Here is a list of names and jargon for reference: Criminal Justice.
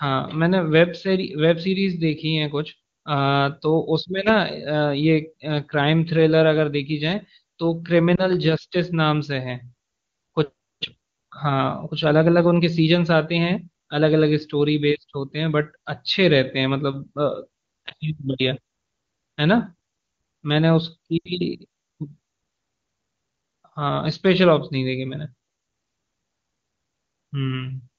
हाँ मैंने web seri web series देखी है कुछ अ, तो उसमें ना अ, ये क्राइम थ्रिलर अगर देखी जाए तो क्रिमिनल जस्टिस नाम से है कुछ हाँ कुछ अलग अलग उनके सीजन्स आते हैं अलग अलग स्टोरी बेस्ड होते हैं बट अच्छे रहते हैं मतलब अ, बढ़िया है ना मैंने उसकी हाँ स्पेशल ऑप्स नहीं देखी मैंने हम्म